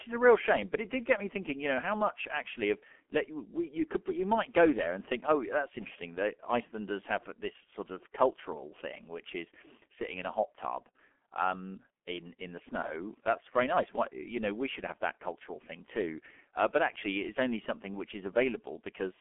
is a real shame. But it did get me thinking, you know, how much actually of let you, we, you could you might go there and think, oh, that's interesting. The Icelanders have this sort of cultural thing, which is sitting in a hot tub. Um, in, in the snow, that's very nice. Why, you know, we should have that cultural thing too. Uh, but actually, it's only something which is available because